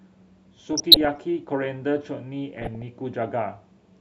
Sukiyaki Coriander Chutney and Nikujaga